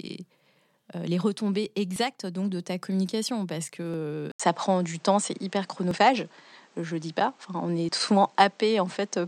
euh, les retombées exactes donc de ta communication parce que ça prend du temps, c'est hyper chronophage. Je dis pas, enfin, on est souvent happé en fait